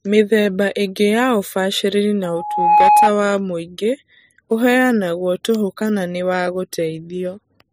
Mĩthemba ĩngĩ ya ũbacĩrĩri na ũtugata wa mũingĩ ũheanagwo tũhũ kana nĩ wa gũteithio.